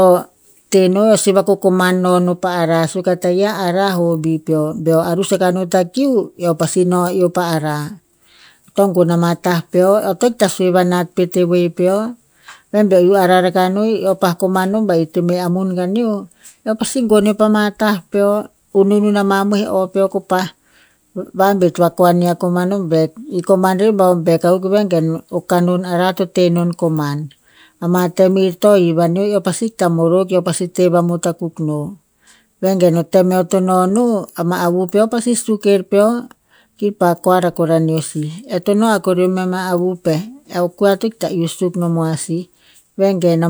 teh no eo si va kokoman nonoh pa arah suk a taia arah hobbie peo. Beo arus akah no pa kiu eo pasi no eo pa arah. Ko gon ama tah peo eo to ikta sue vanat pet e weh peo. Veh beo iuh rakah no, eo pa koman nom ba ito me amun kaneo. Eo pasi gon ama tah peo, ununun a mamoi o peo ko pa vabet vakuania komano bek i koman rer ba akuk vengen o kanon arah to tenon koman. Ama tem ir to hiv aneo eo ta pasi ta morok eo pasi teh amot akuk no. Vengen o tem eo to no eo, ama avu peo pasi suk er peo, ki pa koar akor aneo si, eh to no akor meh ma avu peh o kua to ikta suk nomoa si. Vengen